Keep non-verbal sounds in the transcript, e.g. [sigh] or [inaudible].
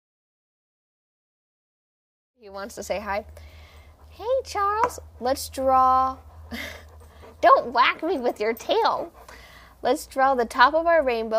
We're gonna, hey Charlie, my dog came over, he wants to say hi. Hey Charles, let's draw, [laughs] don't whack me with your tail. Let's draw the top of our rainbow